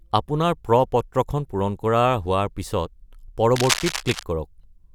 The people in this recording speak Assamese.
আপোনাৰ প্ৰ-পত্ৰখন পূৰণ কৰা হোৱাৰ পিছত "পৰবৰ্তী"-ত ক্লিক কৰক।